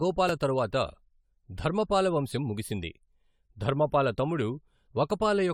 గోపాల తరువాత, ధర్మపాల వంశం ముగిసింది, ధర్మపాల తమ్ముడు వకపాల